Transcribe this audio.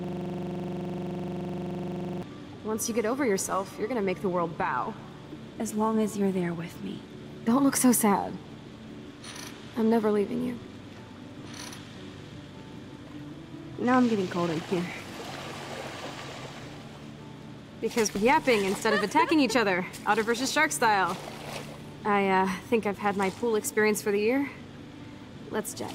rewind Once you get over yourself, you're gonna make the world bow. As long as you're there with me. Don't look so sad. I'm never leaving you. Now I'm getting cold in here. Because we're yapping instead of attacking each other, otter versus shark style. I uh, think I've had my pool experience for the year. Let's jet.